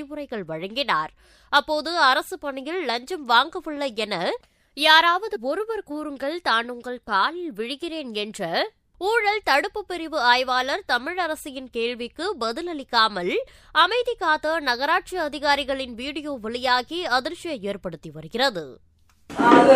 அறிவுரைகள் வழங்கினார் அப்போது அரசு பணியில் லஞ்சம் வாங்கவில்லை என யாராவது ஒருவர் கூறுங்கள் தான் உங்கள் காலில் விழுகிறேன் என்ற ஊழல் தடுப்பு பிரிவு ஆய்வாளர் தமிழரசியின் கேள்விக்கு பதிலளிக்காமல் அமைதி காத்த நகராட்சி அதிகாரிகளின் வீடியோ வெளியாகி அதிர்ச்சியை ஏற்படுத்தி வருகிறது